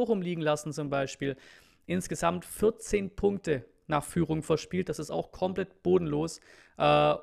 Bochum liegen lassen zum Beispiel. Insgesamt 14 Punkte nach Führung verspielt. Das ist auch komplett bodenlos. Äh,